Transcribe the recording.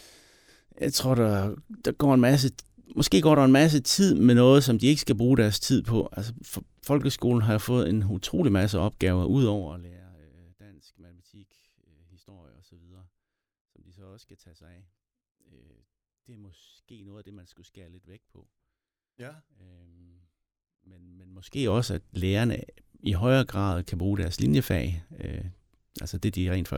jeg tror, der, der går en masse måske går der en masse tid med noget, som de ikke skal bruge deres tid på. Altså, for, folkeskolen har fået en utrolig masse opgaver, udover at lære øh, dansk, matematik, øh, historie osv., som de så også skal tage sig af. Øh, det er måske noget af det, man skulle skære lidt væk på. Ja. Øh, men, men måske også, at lærerne i højere grad kan bruge deres linjefag, øh, altså det, de rent